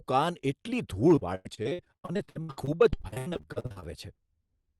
દુકાન એટલી ધૂળવાળી છે અને તેમાં ખૂબ જ ભયાનક ગંધ આવે છે.